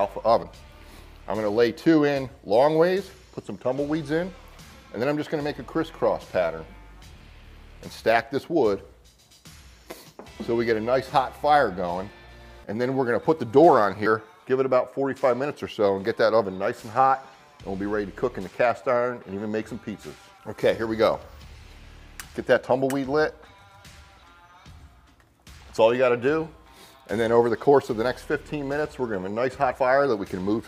Alfa Oven. I'm gonna lay two in long ways, put some tumbleweeds in, and then I'm just gonna make a crisscross pattern and stack this wood so we get a nice hot fire going. And then we're gonna put the door on here, give it about 45 minutes or so and get that oven nice and hot and we'll be ready to cook in the cast iron and even make some pizzas. Okay, here we go. Get that tumbleweed lit. That's all you gotta do. And then over the course of the next 15 minutes, we're gonna have a nice hot fire that we can move to